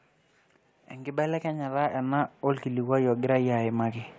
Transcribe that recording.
Eibelekenya ena olkilikua ogirai aimaki.